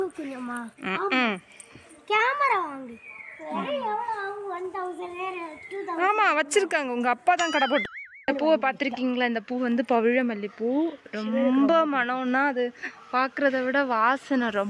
Kunjamma camera வாங்கு ஆமாம் வச்சுருக்காங்க உங்கள் அப்பா தான் கடை போட்டு இந்த பூவை பார்த்துருக்கீங்களா இந்த பூ வந்து பவிழமல்லி பூ ரொம்ப மனம்னா அது பார்க்குறத விட வாசனை